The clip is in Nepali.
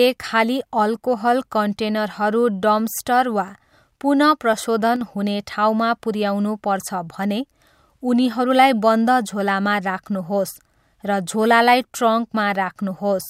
खाली अल्कोहल कन्टेनरहरू डम्पस्टर वा पुनः प्रशोधन हुने ठाउँमा पुऱ्याउनुपर्छ भने, उनीहरूलाई बन्द झोलामा राख्नुहोस् र झोलालाई ट्रङ्कमा राख्नुहोस्।